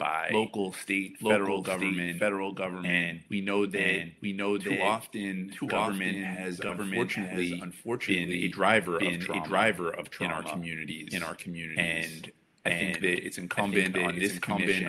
by local, state, federal government. And we know that too often government has unfortunately been a driver of trauma in our communities. And I think that it's incumbent